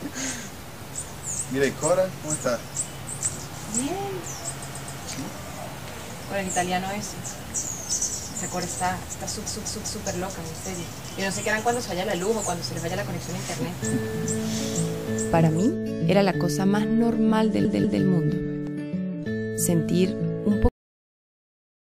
Mira, ¿y Cora? ¿Cómo está? Bien. Con el italiano es. Esa Cora está súper loca, en serio. Y no sé qué harán cuando se vaya la luz o cuando se les vaya la conexión a internet. Para mí, era la cosa más normal del mundo. Sentir un por